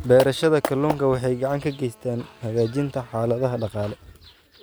Beerashada kalluunku waxay gacan ka geysataa hagaajinta xaaladaha dhaqaale.